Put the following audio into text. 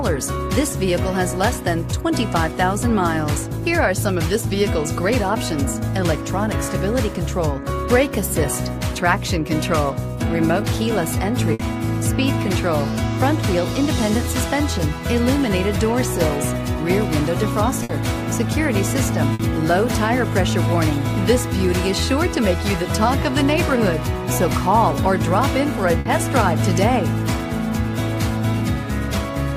This vehicle has less than 25,000 miles. Here are some of this vehicle's great options. Electronic stability control, brake assist, traction control, remote keyless entry, speed control, front wheel independent suspension, illuminated door sills, rear window defroster, security system, low tire pressure warning. This beauty is sure to make you the talk of the neighborhood. So call or drop in for a test drive today.